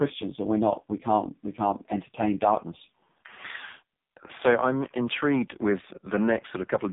Christians and we're not. We can't we can't entertain darkness. So I'm intrigued with the next sort of couple of